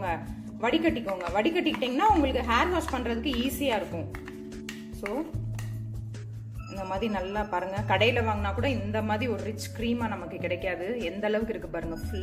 வடிகட்டிக்கோங்க வடிகட்டிக்கிட்டிங்கன்னா உங்களுக்கு hair wash பண்ணுறதுக்கு ஈஸியாக இருக்கும் ஸோ இந்த மாதிரி நல்லா பாருங்கள் கடையில் வாங்கினா கூட இந்த மாதிரி ஒரு ரிச் க்ரீமாக நமக்கு கிடைக்காது எந்த அளவுக்கு இருக்குது பாருங்கள்